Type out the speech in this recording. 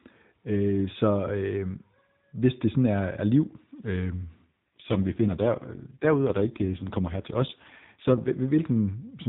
Øh, så øh, hvis det sådan er, er liv, øh, som vi finder der, derude, og der ikke øh, sådan kommer her til os, så hvilken